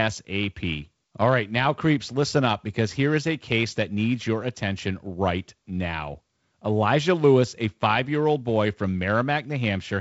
ASAP. All right, now, creeps, listen up because here is a case that needs your attention right now. Elijah Lewis, a five year old boy from Merrimack, New Hampshire,